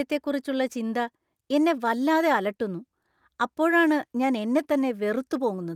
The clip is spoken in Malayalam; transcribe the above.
പരാജയത്തെക്കുറിച്ചുള്ള ചിന്ത എന്നെ വല്ലാതെ അലട്ടുന്നു, അപ്പോഴാണ് ഞാൻ എന്നെത്തന്നെ വെറുത്ത് പോകുന്നത്.